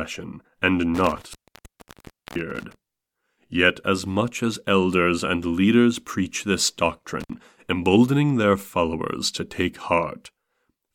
progression, and Yet, as much as elders and leaders preach this doctrine, emboldening their followers to take heart,